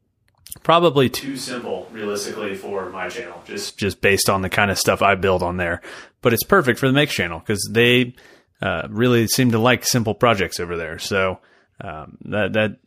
probably too simple realistically for my channel, just just based on the kind of stuff I build on there. But it's perfect for the make channel because they uh, really seem to like simple projects over there. So um, that that